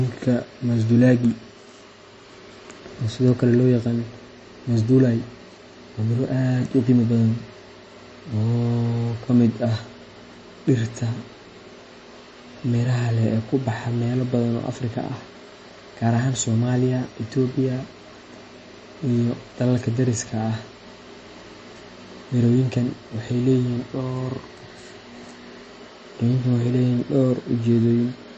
masduulaagii, oo sidoo kale loo yaqaan “masduulaay,” waa miro aad u qiimo badan oo ka mid ah dhirta miraha leh ee ku baxa meelo badan oo Afrika ah, gaar ahaan Soomaaliya, Itoobiya, iyo dalalka deriska ah. Mirooyinkan waxay leeyihiin dhowr ujeedooyin